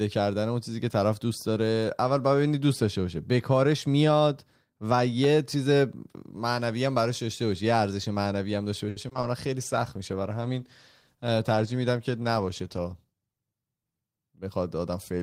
کردن اون چیزی که طرف دوست داره اول باید ببینی دوست داشته باشه کارش میاد و یه چیز معنوی هم براش داشته باشه یه ارزش معنوی هم داشته باشه معمولا خیلی سخت میشه برای همین ترجیح میدم که نباشه تا بخواد آدم فیل